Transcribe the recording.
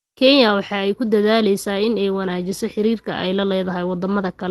Kenya waxa ay ku dadaaleysaa in ay wanaajiso xiriirka ay la leedahay wadamada kale.